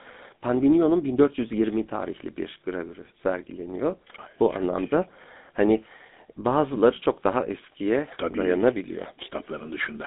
Panvinio'nun 1420 tarihli bir gravürü sergileniyor. Aynen. Bu anlamda hani bazıları çok daha eskiye Tabii, dayanabiliyor. Kitapların dışında.